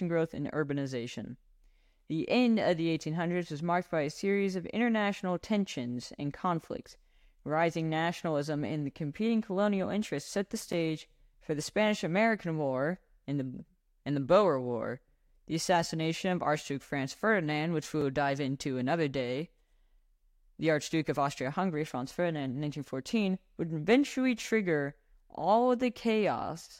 growth and urbanization. The end of the 1800s was marked by a series of international tensions and conflicts. Rising nationalism and the competing colonial interests set the stage for the Spanish American War and the, and the Boer War, the assassination of Archduke Franz Ferdinand, which we will dive into another day, the Archduke of Austria Hungary, Franz Ferdinand, in 1914, would eventually trigger all the chaos